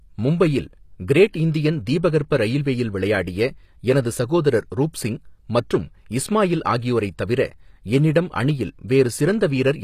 மும்பையில் great Indian தீபகற்ப ரயில்வேயில் விளையாடிய எனது சகோதரர் ரூப் சிங் மற்றும் இஸ்மாயில் ஆகியோரைத் தவிர, என்னிடம் அணியில் வேறு சிறந்த வீரர்